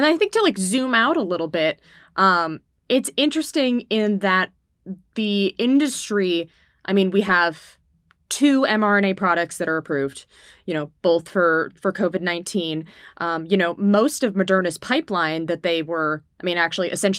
I think to like zoom out a little bit, um, it's interesting in that the industry, I mean, we have two mRNA products that are approved, you know, both for for COVID nineteen. Um, you know, most of Moderna's pipeline that they were, I mean, actually, essentially